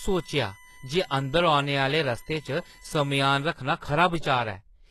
सोचेआ जे अंदर औने आह्‌ले रस्ते च सम्यान रक्खना खरा बचार ऐ?